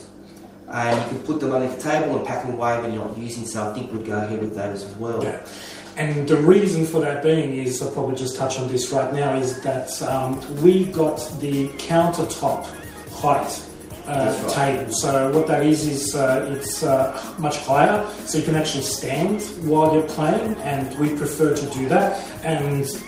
and you can put them under the table and pack them away when you're not using. So I think we'd go ahead with that as well. Yeah. And the reason for that being is, I'll probably just touch on this right now, is that um, we got the countertop height uh, right. table. So what that is is uh, it's uh, much higher, so you can actually stand while you're playing, and we prefer to do that. And